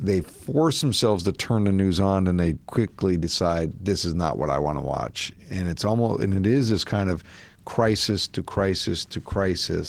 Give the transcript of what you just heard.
they force themselves to turn the news on and they quickly decide this is not what I want to watch and it's almost and it is this kind of crisis to crisis to crisis